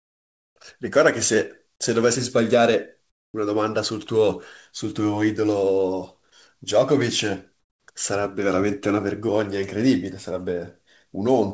Ricorda che se, se dovessi sbagliare una domanda sul tuo, sul tuo idolo Djokovic, sarebbe veramente una vergogna incredibile, sarebbe un'onta.